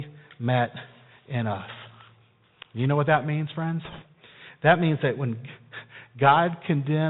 met in us. You know what that means, friends? That means that when God condemned,